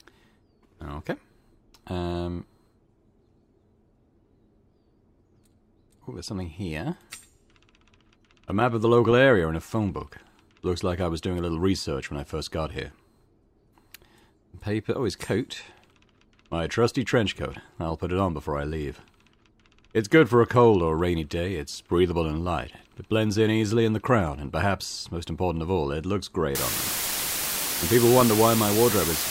Okay. Um, Oh, there's something here. A map of the local area and a phone book. Looks like I was doing a little research when I first got here. Paper. Oh, his coat. My trusty trench coat. I'll put it on before I leave. It's good for a cold or a rainy day. It's breathable and light. It blends in easily in the crowd, and perhaps, most important of all, it looks great on me. And people wonder why my wardrobe is